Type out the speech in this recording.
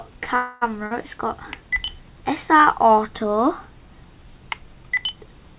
camera, it's got SR Auto,